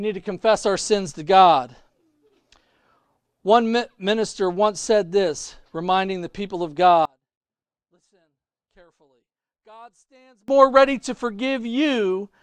need to confess our sins to God. One minister once said this, reminding the people of God listen carefully. God stands more ready to forgive you